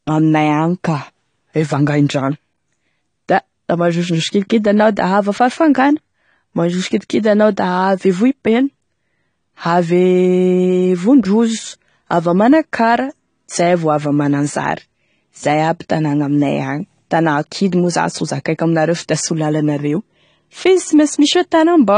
Aminay agny ka, e Vangaindrano, da mandrosondroso kidikidy anao, da avy Farafangana, da mandroso kidikidy anao da avy e Vohipeno, avy e Vondrozo, avy a Manakara, zay vo avy a Mananzary, zay aby tagna aminay agny, tagna kidy moa zany sy ho zakaiko aminareo fa da sy ho lalanareo fa izy sy mainsy misy hoe tanambao